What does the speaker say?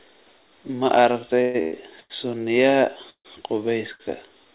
Ma aragtay sunniyaha qubeyska?